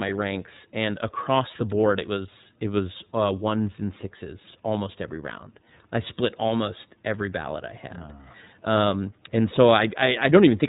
my ranks, and across the board, it was it was uh, ones and sixes almost every round. I split almost every ballot I had, ah. um, and so I, I, I don't even think